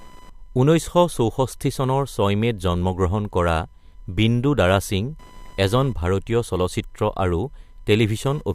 ১৯৬৪ চনৰ ৬ মে'ত জন্মগ্ৰহণ কৰা বিন্দু দাৰা সিং এজন ভাৰতীয় চলচ্চিত্ৰ আৰু টেলিভিছন